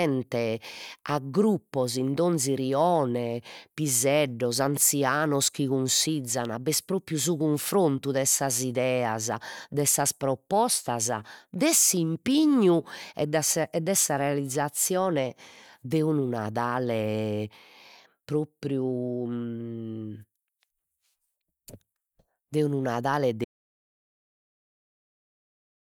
zente a gruppos in donzi rione, piseddos, anzianos chi consizan, b'est propriu su cunfrontu de sas 'ideas, de sas propostas, de s'impignu e da se e de sa realizazzione de unu Nadale e propriu de unu Nadale de